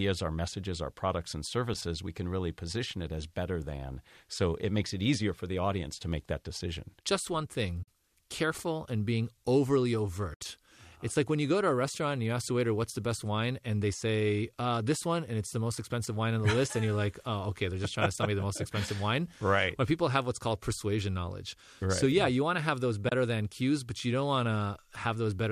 ideas, our messages, our products and services, we can really position it as better than. So it makes it easier for the audience to make that decision. Just one thing careful and being overly overt. It's like when you go to a restaurant and you ask the waiter what's the best wine, and they say uh, this one, and it's the most expensive wine on the list, and you're like, oh, okay, they're just trying to sell me the most expensive wine. Right. But people have what's called persuasion knowledge. Right. So yeah, you want to have those better than cues, but you don't want to have those better